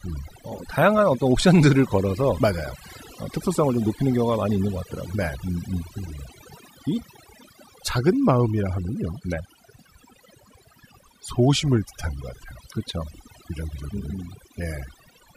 음. 어, 다양한 어떤 옵션들을 걸어서 맞아요. 어, 특수성을 좀 높이는 경우가 많이 있는 것 같더라고요. 네. 음, 음. 음. 이 작은 마음이라 하면요. 네. 소심을 뜻하는 것 같아요. 그렇죠. 그죠, 그죠, 그죠. 음, 예.